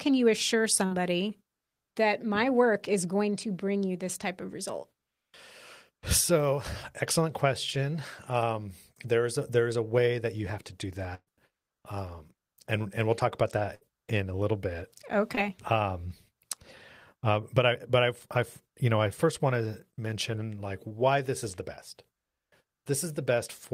can you assure somebody that my work is going to bring you this type of result? So, excellent question. Um, there is a, there is a way that you have to do that, um, and and we'll talk about that in a little bit. Okay. Um, uh, but I but i i you know I first want to mention like why this is the best. This is the best